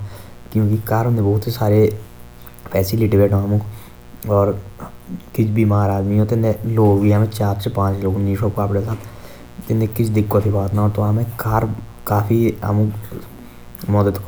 सकू। या बिमार आदमी